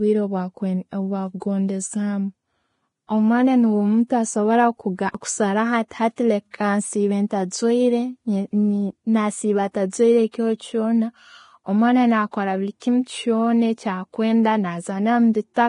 bwakwe bwakugondezamu. Omwana nuuwe muntu asobora kugamaba kusaramu ngu hati hati leka nsibe ntajwaire, nasiibaatajwaire kiro kyona. Omwana nakora bulikiimu kyona kyakwenda nazaana mu'bitaaka,